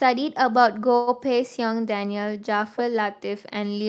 studied about Goh Pei Siong Daniel Jaafar Latiff and